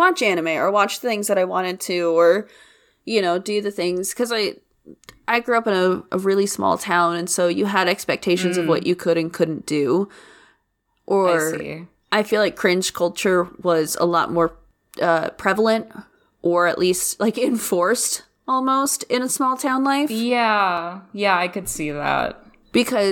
watch anime or watch things that I wanted to or you know do the things cuz I I grew up in a, a, really small town and so you had expectations mm. of what you could and couldn't do or I, I, feel like cringe culture was a lot more uh, prevalent or at least like enforced almost in a small town life yeah yeah I could see that because